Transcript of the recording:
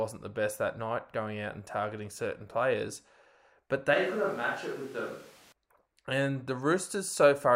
wasn't the best that night going out and targeting certain players, but they couldn't match it with them. And the Roosters so far